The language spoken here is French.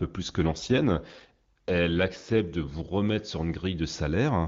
plus que l'ancienne, elle accepte de vous remettre sur une grille de salaire